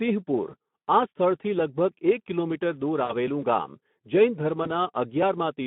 સિંહપુર, આ સ્થળથી લગભગ એક કિલોમીટર દૂર આવેલું ગામ, જૈન ધર્મના અગિયારમાં